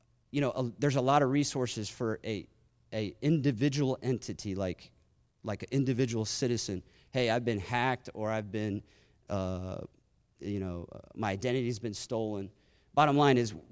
you know, a, there's a lot of resources for a, a individual entity like like an individual citizen. Hey, I've been hacked or I've been uh, you know, uh, my identity's been stolen. Bottom line is,